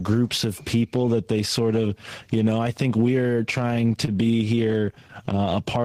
groups of people that they sort of you know i think we're trying to be here uh, a part